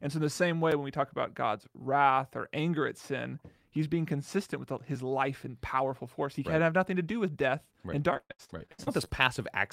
And so, in the same way, when we talk about God's wrath or anger at sin, he's being consistent with his life and powerful force. He right. can have nothing to do with death right. and darkness. Right. It's, not this passive